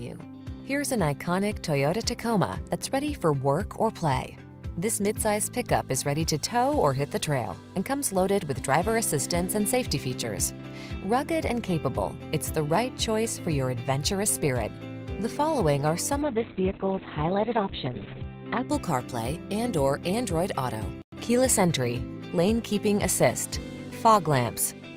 Here's an iconic Toyota Tacoma that's ready for work or play. This midsize pickup is ready to tow or hit the trail and comes loaded with driver assistance and safety features. Rugged and capable, it's the right choice for your adventurous spirit. The following are some of this vehicle's highlighted options. Apple CarPlay and or Android Auto, keyless entry, lane keeping assist, fog lamps,